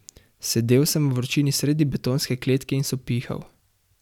Sedel sem v vročini sredi betonske kletke in sopihal.